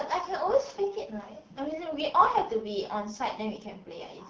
I can always fake it right I mean we all have to be on site then we can play ah is